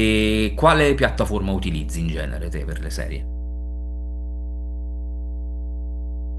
e quale piattaforma utilizzi in genere te per le serie?